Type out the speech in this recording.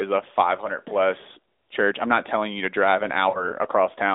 is a 500 plus church. I'm not telling you to drive an hour across town